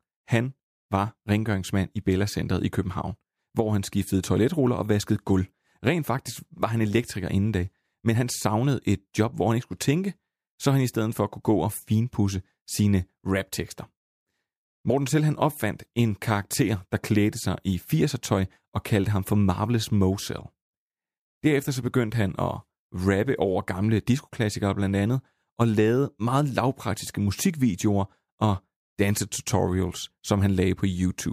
han var rengøringsmand i Bella Centeret i København, hvor han skiftede toiletruller og vaskede gulv. Rent faktisk var han elektriker inden dag, men han savnede et job, hvor han ikke skulle tænke, så han i stedet for kunne gå og finpudse sine raptekster. Morten selv han opfandt en karakter, der klædte sig i 80'er-tøj og kaldte ham for Marvelous Mosel. Derefter så begyndte han at rappe over gamle diskoklassikere blandt andet, og lavede meget lavpraktiske musikvideoer og dansetutorials, som han lagde på YouTube.